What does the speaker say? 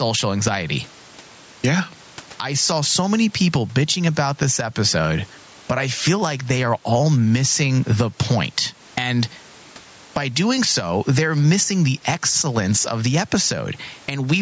social anxiety. Yeah. I saw so many people bitching about this episode, but I feel like they are all missing the point. And by doing so, they're missing the excellence of the episode. And we